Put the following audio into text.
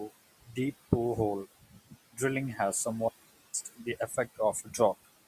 deep borehole drilling has somewhat eased the effects of drought.